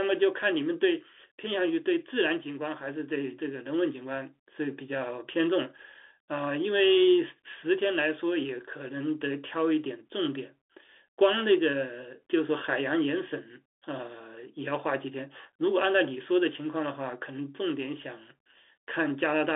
么就看你们对偏向于对自然景观还是对这个人文景观是比较偏重啊，因为十十天来说，也可能得挑一点重点。光那个就是说海洋盐省，呃，也要花几天。如果按照你说的情况的话，可能重点想看加拿大